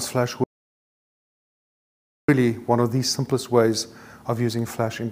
flash really one of the simplest ways of using flash